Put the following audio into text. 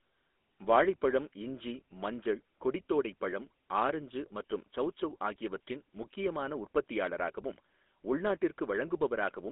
வாழைப்பழம், இஞ்சி, மஞ்சள், கொடித்தோடை பழம், ஆரஞ்சு மற்றும் சௌசௌ ஆகியவற்றின் முக்கியமான உற்பத்தியாளராகவும், உள்நாட்டிற்கு வழங்குபவராகவும்